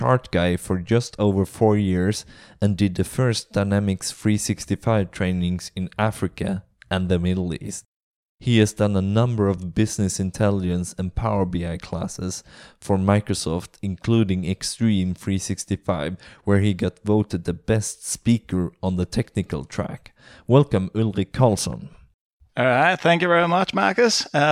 Chart Guy for just over four years and did the first Dynamics 365 trainings in Africa and the Middle East. He has done a number of business intelligence and Power BI classes for Microsoft, including Extreme 365, where he got voted the best speaker on the technical track. Welcome, Ulrik Carlsson. All right, thank you very much, Marcus. Uh,